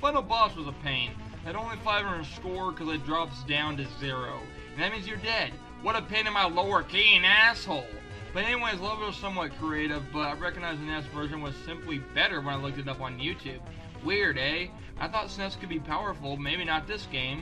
final boss was a pain. Had only 500 score because it drops down to zero. And that means you're dead. What a pain in my lower key asshole. But anyways, level was somewhat creative, but I recognize the NES version was simply better when I looked it up on YouTube. Weird, eh? I thought SNES could be powerful, maybe not this game,